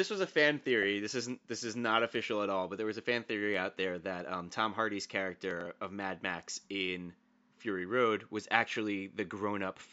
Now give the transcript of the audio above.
this was a fan theory. This isn't this is not official at all, but there was a fan theory out there that um, Tom Hardy's character of Mad Max in Fury Road was actually the grown up